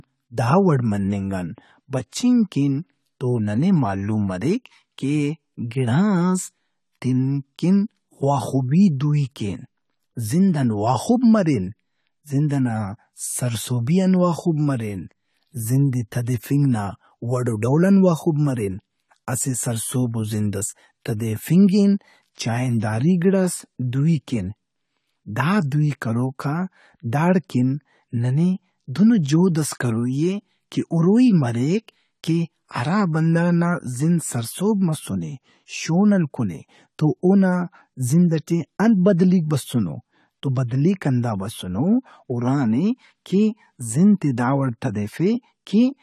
داوڑ مننگ آن بچنگ کن تو ننے معلوم مرے کہ گڑاس تین کن واخبی دُوئی کین۔ زند ان واخب مرین۔ زند ئنا سرسہبی آن واخب مرین۔ زند ئے تدیفنگ نا ئنا وڑوڈول ن واخب مرین۔ اسہ سرسہبو زندئس تدیفنگ کن چائنداری دُوئی کین۔ دا دوئی کروکا داڑکن ننے دہنو جہدئس کروئی اے کہ ہروئی مریک کہ ہرا بندغ نا زند سرسہب مسنے، شون ہلکنے تو اونا زند ئٹے انت بدلیک بسنو۔ تو بدلیک ہندا بسنو ہُرانے کہ زند ئے داوڑ تدیفے کہ